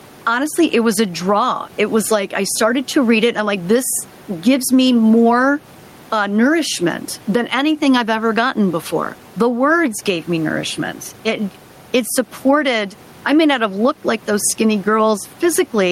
honestly, it was a draw. It was like I started to read it. And I'm like, this gives me more uh, nourishment than anything I've ever gotten before. The words gave me nourishment. It, it supported I may not have looked like those skinny girls physically,